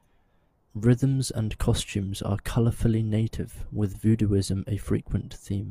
Rhythms and costumes are colorfully native, with voodooism a frequent theme.